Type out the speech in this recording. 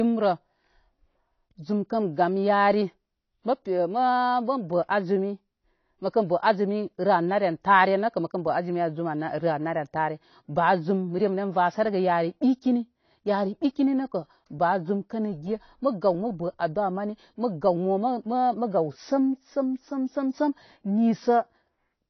kimrə zum kən gani yari mə pe mə bə azumi məkən bə azumi rə anaren tare nəkə məkən bə azumi rə anare tare ba zum remren vasərəgə yari ɓikini yari ɓikini nəkə ba zum kən ge mə gaw mə bə aduwa məni mə gaw mo mə gaw səm səm səm səm nisə